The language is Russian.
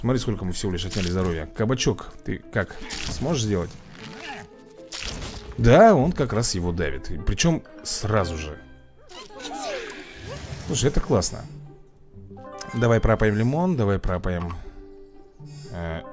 Смотри, сколько мы всего лишь отняли здоровья Кабачок, ты как, сможешь сделать? Да, он как раз его давит Причем сразу же Слушай, это классно Давай пропаем лимон, давай пропаем э,